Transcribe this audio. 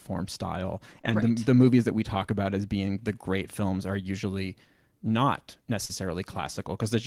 style, and right. the, the movies that we talk about as being the great films are usually not necessarily classical because there's